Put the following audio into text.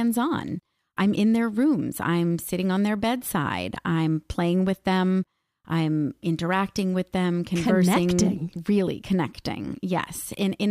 on. I'm in their rooms, I'm sitting on their bedside, I'm playing with them I'm interacting with them, conversing, connecting. really connecting. Yes, in in